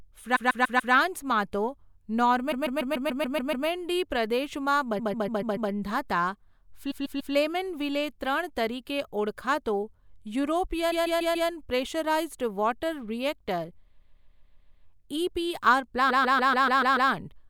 ફ્રાંસમાં તો, નોર્મેન્ડી પ્રદેશમાં બંધાતા, ફલેમનવિલે ત્રણ તરીકે, ઓળખાતો, European pressurised water reactor, EPR plant,